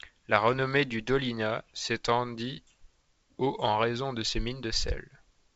La renommée de Dolyna s'étendit au en raison de ses mines de sel.